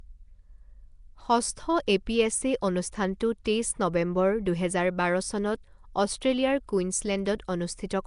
ষষ্ঠ এপিএছএ অনুষ্ঠানটো তেইছ নৱেম্বৰ, দুহেজাৰ বাৰ চনত অষ্ট্ৰেলিয়াৰ কুইনছলেণ্ডত অনুষ্ঠিত